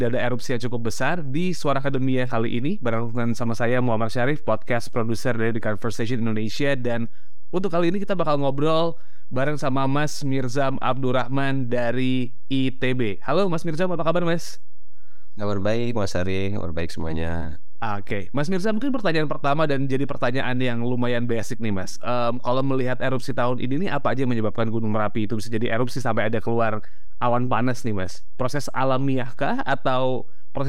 tidak ada erupsi yang cukup besar di Suara Akademia kali ini barengan sama saya Muhammad Syarif podcast produser dari The Conversation Indonesia dan untuk kali ini kita bakal ngobrol bareng sama Mas Mirzam Abdurrahman dari ITB. Halo Mas Mirzam, apa kabar Mas? Kabar baik Mas Ari, kabar baik semuanya. Oke, okay. Mas Mirza mungkin pertanyaan pertama dan jadi pertanyaan yang lumayan basic nih Mas. Um, kalau melihat erupsi tahun ini nih apa aja yang menyebabkan Gunung Merapi itu bisa jadi erupsi sampai ada keluar awan panas nih Mas? Proses alamiahkah atau proses